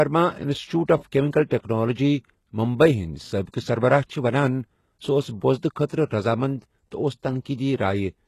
Sharma institute of chemical technology ,Mumbai ہٗند سٲبقہٕ سربراہ چھٗ ونان ،' سوٗ اوس بوزنہٕ خٲطرٕ رضامند تہٕ اوس تنقیدی رایہ